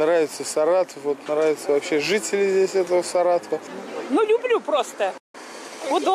нравится Саратов, вот нравятся вообще жители здесь этого Саратова. Ну, люблю просто. Удобно,